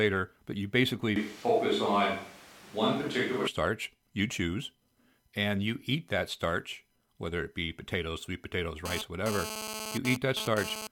later, but you basically focus on one particular starch you choose, and you eat that starch, whether it be potatoes, sweet potatoes, rice, whatever. You eat that starch